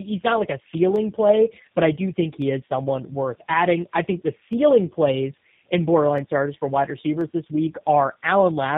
he's not like a ceiling play, but I do think he is someone worth adding. I think the ceiling plays in borderline starters for wide receivers this week are Allen